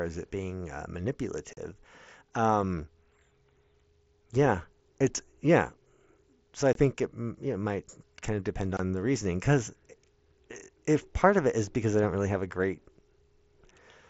as it being uh, manipulative. Um, yeah, it's yeah. So I think it, it might kind of depend on the reasoning because if part of it is because I don't really have a great